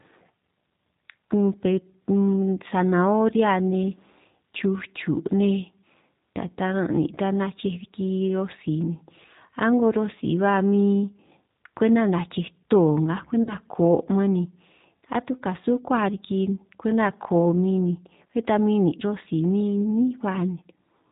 pep unn sanahoria nej chuchu' nej, ta taran' nin' ta nachej riki rosi a'ngo rosi ba min, kwenta nachej to ngaj kwenta ko' man ni atuj kasukua riki kwenta koo' min ni bé ta min nin' rosi min níin' ba.